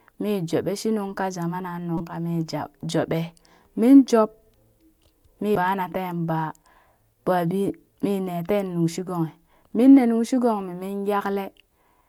mii joɓe shi nunka jamana nungka mi jab joɓe, min job, mi bana teen baa, babi mine teen nungshi gonghi, min ne nungshi gongmi min yakle,